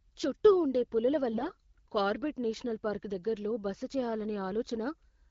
చుట్టూ ఉండే పులుల వల్ల కార్బెట్ నేషనల్ పార్క్ దగ్గరలో బస చేయ్యాలనే ఆలోచన